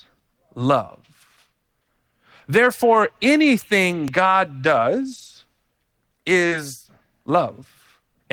love. Therefore, anything God does is love